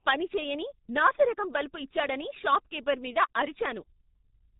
పని చేయని, నాసిరకం బల్బు ఇచ్చాడని షాప్ కీపర్ మీద అరిచాను.